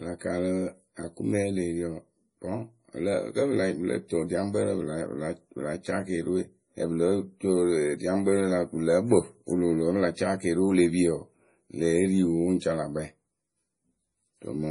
la kaalɨ akʊmɛɛ leh ri wǝ bɔŋ o kǝ o leh la nyɩŋ pɨ lo toŋ ɖiaŋkpɛrǝ pɨ la pɨ la pɨ la caa keeriwǝ we pɨ ya pɨ lǝǝ co ɖiaŋkpɛrǝ la wɨ lǝ́ǝ kpɨ wuluwlu wǝ́ pɨ la caa keeriwe wɨ le pie wǝ ŋlë e ri wɨ wɨ ŋ ca la kpɛ ces bon